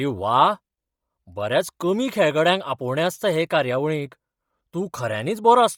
वा! बऱ्याच कमी खेळगड्यांक आपोवणें आसता हे कार्यावळीक. तूं खऱ्यांनीच बरो